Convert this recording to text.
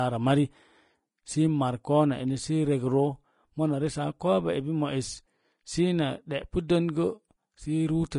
yaramari sə mar kona eni sə i regro mono resa koouba ebi mo es sə na ɗe'pu dəngə sə ruutə